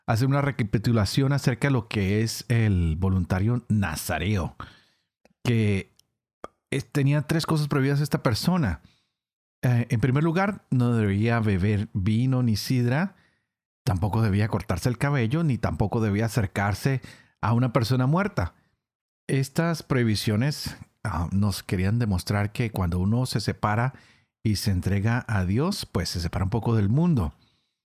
hacer una recapitulación acerca de lo que es el voluntario nazareo, que eh, tenía tres cosas prohibidas a esta persona. Eh, en primer lugar, no debía beber vino ni sidra, tampoco debía cortarse el cabello, ni tampoco debía acercarse a una persona muerta. Estas prohibiciones Ah, nos querían demostrar que cuando uno se separa y se entrega a Dios, pues se separa un poco del mundo.